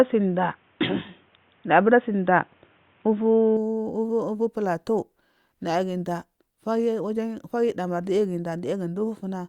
inda naya bira simda u’u uvu plato ginda farya waja yudaumari wuri inda diya ginda ifina